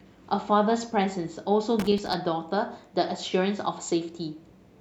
a father's presence also gives a daughter the assurance of safety